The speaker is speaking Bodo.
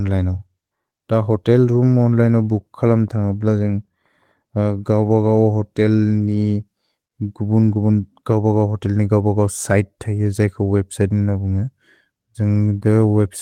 ओन्लैनौ। द होतेल् रूम् ओन्लैनौ बुक्खलम् सन्ग् अब्ल सन्ग् गौ ब गौ होतेल् नि गुबुन् गुबुन् गौ ब गौ होतेल् नि गौ ब गौ सिते तैअ, जै क वेब्सिते न बुन्ग। सन्ग् द वेब्सिते